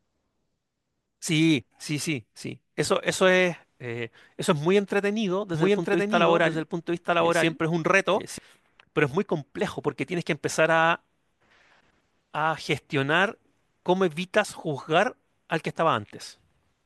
Sí, sí, sí, sí. Eso, eso es, eh, eso es muy entretenido desde el punto de vista laboral. eh, siempre es un reto, pero es muy complejo porque tienes que empezar a a gestionar cómo evitas juzgar al que estaba antes.